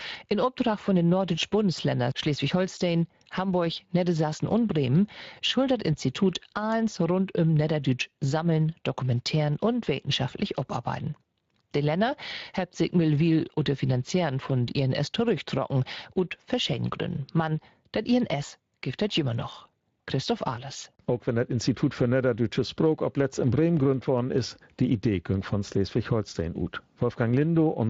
In Obdrach von den norddeutschen Bundesländern Schleswig-Holstein, Hamburg, Niedersachsen und Bremen schuldet Institut alles rund um Niederdeutsch sammeln, dokumentieren und wissenschaftlich abarbeiten. Die Länder hebt sich Millwil oder Finanzieren von INS zurücktrocken und verschenken. Man, das INS giftet immer noch. Christoph Ahlers. Auch wenn das Institut für Niederdeutsches Sprook ob letzt in Bremen gründ worden ist, die Idee ging von Schleswig-Holstein ut. Wolfgang Lindo und